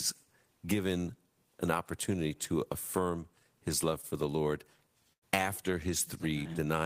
given an opportunity to affirm his love for the Lord after his three denials.